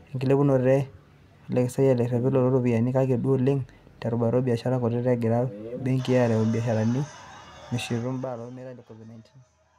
enkilepunoto e olekosiayio lenkiprta o ropiyiani, kake duo oleng terubata o biasharani kutiti egira ibenkii aretu ibiasharani mishiutu ibaa lolmeitai le Covid-19.